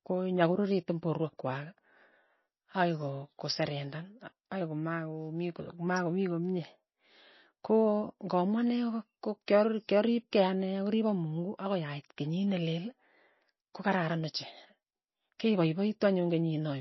ko nyakururitu porwek kwai akoi ko koserendan, akoi komakomi kul komakomii komye, ko ng'amu ane kokyar kyaripkei ane ako ripo mungu akoi ait kenyit nelel, ko kararan ochei, kepaipaitu anyun kenyinoe